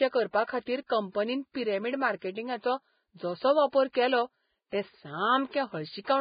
करपाखातीर कंपनीन पिरॅमीड मार्केटिंगाचो जसो वापर केलो तें सामकें हळशिकावणें.